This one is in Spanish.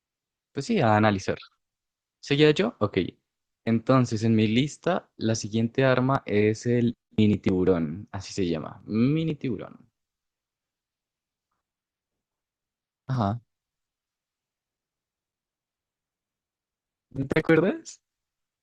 pues sí, a analizar. ¿Seguía yo? Ok. Entonces, en mi lista, la siguiente arma es el mini tiburón. Así se llama. Mini tiburón. Ajá. ¿No te acuerdas?